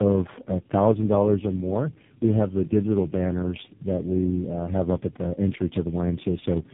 of $1,000 or more, we have the digital banners that we uh, have up at the entry to the YMCA. So